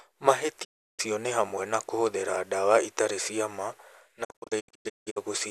Mahitia macio ni hamwe na kũhũthĩra ndawa itarĩ cia ma na kũrĩkĩrĩria gũcihe.